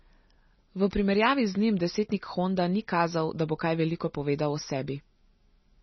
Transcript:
V primerjavi z njim desetnik Honda ni kazal, da bo kaj veliko povedal o sebi.